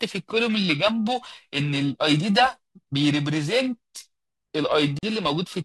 في الكولوم اللي جنبه ان الاي دي ده بيريبريزنت الاي دي اللي موجود في